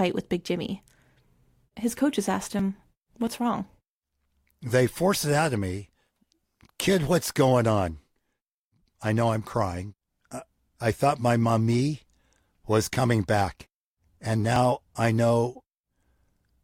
fight with Big Jimmy. His coaches asked him, What's wrong? They forced it out of me. Kid, what's going on? I know I'm crying. I thought my mommy was coming back, and now I know